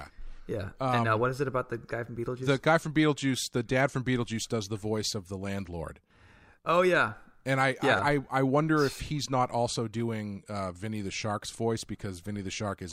yeah. Um, and uh, what is it about the guy from Beetlejuice? The guy from Beetlejuice, the dad from Beetlejuice, does the voice of the landlord. Oh yeah. And I, yeah. I, I, wonder if he's not also doing uh, Vinny the Shark's voice because Vinny the Shark isn't